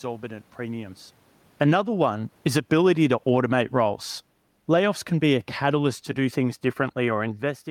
exorbitant premiums. Another one is ability to automate roles. Layoffs can be a catalyst to do things differently or invest